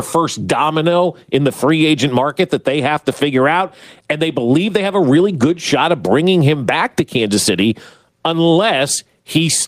first domino in the free agent market that they have to figure out. And they believe they have a really good shot of bringing him back to Kansas City unless he